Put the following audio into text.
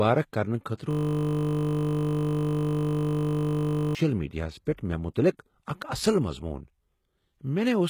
مبارک کرنہٕ خٲطرٕ سوشل میڈیاہس پیٹھ مےٚ متعلق اکھ اصل مضمون؟ مےٚ نے اوس